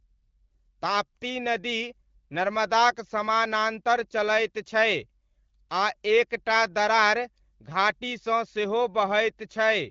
ताप्ती नदी नर्मदाक समानान्तर चलैत छै, आ एक टा दरार घाटीसँ सेहो बहैत छै।